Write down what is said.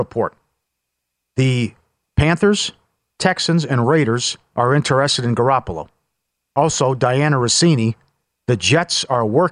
report: the Panthers, Texans, and Raiders are interested in Garoppolo. Also, Dianna Russini, the Jets are